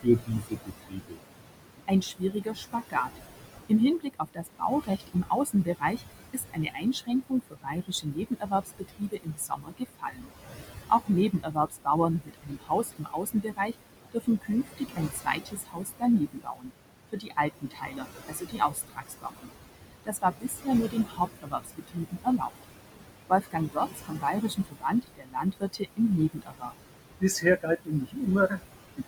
für diese Betriebe. Ein schwieriger Spagat. Im Hinblick auf das Baurecht im Außenbereich ist eine Einschränkung für bayerische Nebenerwerbsbetriebe im Sommer gefallen. Auch Nebenerwerbsbauern mit einem Haus im Außenbereich dürfen künftig ein zweites Haus daneben bauen, für die alten Teiler, also die Austragsbauern. Das war bisher nur den Haupterwerbsbetrieben erlaubt. Wolfgang Wörz vom Bayerischen Verband der Landwirte im Nebenerwerb. Bisher galt nämlich immer, je